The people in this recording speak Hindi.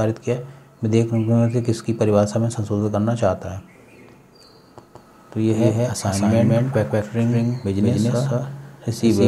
पारित किया विधेयक मुख्यमंत्री किसकी परिभाषा में संशोधन करना चाहता है तो ये है असाइनमेंट फैक्चरिंग बिजनेस और